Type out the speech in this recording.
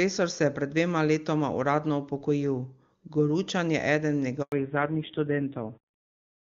Profesor se je pred dvema letoma uradno upokojil, Goručan je eden njegovih zadnjih študentov.